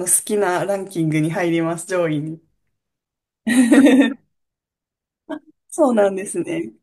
の、好きなランキングに入ります、上位に。そうなんですね。